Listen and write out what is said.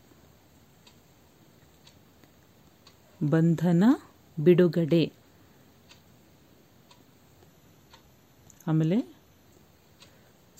ಬಂಧನ ಬಿಡುಗಡೆ ಆಮೇಲೆ